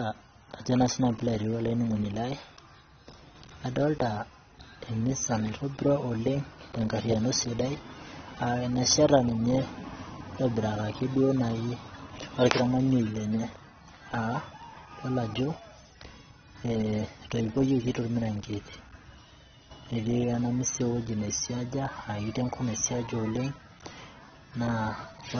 ajo sii nanu pilo aitereu olainining'oni lai, adolita emisa naitobiro oleng te nkariyano sidai aa mesheta ninye neitobirakaki duo nai olkimanyoi lenye aa iyolo ajo esipayoki te ilburangeti, etii ena misa ewueji nesiecha, aa ketii enkop nasiecha oleng, naa